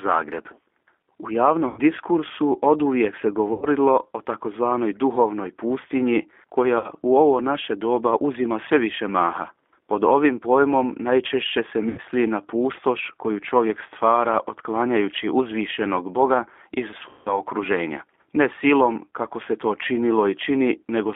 Zagreb. U javnom diskursu oduvijek se govorilo o takozvanoj duhovnoj pustinji koja u ovo naše doba uzima sve više maha. Pod ovim pojmom najčešće se misli na pustoš koju čovjek stvara otklanjajući uzvišenog Boga iz svoga okruženja. Ne silom kako se to činilo i čini, nego